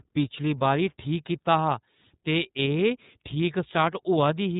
पिछली बारी ठीक कीता हा ते एह् ठीक स्टार्ट होआ दी